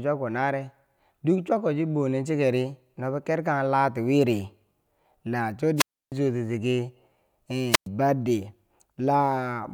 chwiyako naare duk chwiyako chibonen chikeri no bou ker kanghu lati wiri la chodike choti chiki i- badde la